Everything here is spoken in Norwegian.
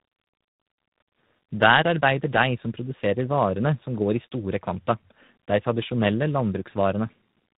Der arbeider dei som produserer varene som går i store kvanta, dei tradisjonelle landbruksvarene.